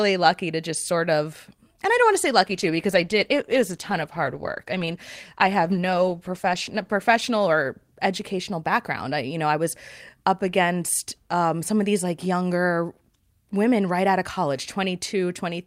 lucky to just sort of and I don't want to say lucky too because I did. It, it was a ton of hard work. I mean, I have no profession, professional or educational background. I, you know, I was up against um, some of these like younger women right out of college 22 23